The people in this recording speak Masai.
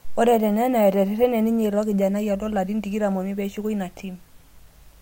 Ore tenena etererene ninye ilo kijanai loo larin 25 peeshuko ina tim